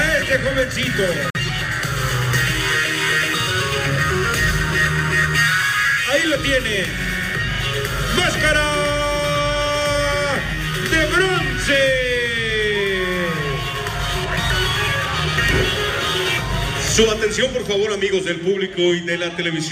a este jovencito. Ahí lo tiene. Máscara de bronce. Su atención, por favor, amigos del público y de la